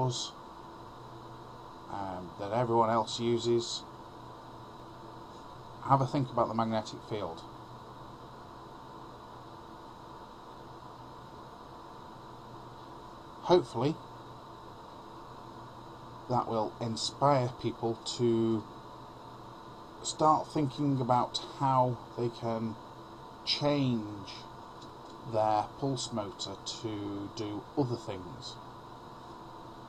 um, that everyone else uses, have a think about the magnetic field. Hopefully, that will inspire people to start thinking about how they can change their pulse motor to do other things.